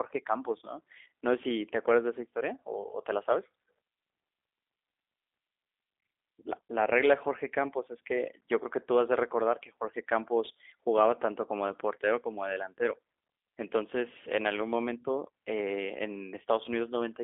Jorge Campos, ¿no? No sé si te acuerdas de esa historia o, o te la sabes. La, la regla Jorge Campos es que yo creo que tú has de recordar que Jorge Campos jugaba tanto como de portero como de delantero. Entonces, en algún momento, eh, en Estados Unidos